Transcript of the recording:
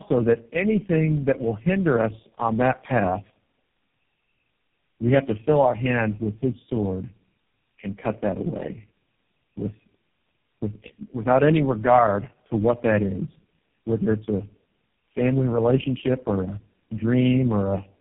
also that anything that will hinder us on that path we have to fill our hand with his sword and cut that away with, with, without any regard to what that is, whether it's a family relationship or a dream or a